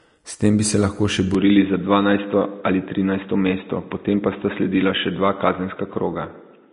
S tem bi se lahko še borili za dvanajsto ali trinajsto mesto, potem pa sta sledila še dva kazenska kroga.